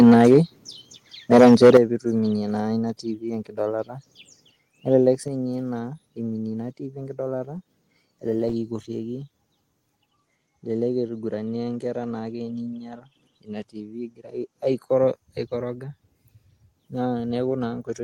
tiniminie naa kelelek iminie ina TV enkingorata neeku aikoroga,